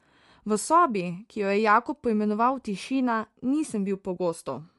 V sobi, ki jo je Jakob poimenoval Tišina, nisem bil pogosto.